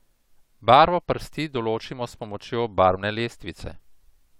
Barvo prsti določimo s pomočjo barvne lestvice.